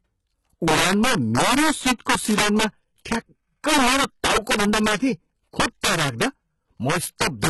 उडानमा मेरो सिटको सिरानमा ठ्याक्कै मेरो टाउकोभन्दा माथि खुट्टा राख्दा म स्तब्ध